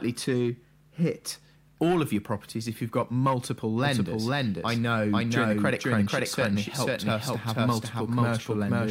to hit all of your properties if you've got multiple lenders. I know during the credit crunch, it certainly helped us to have multiple commercial lenders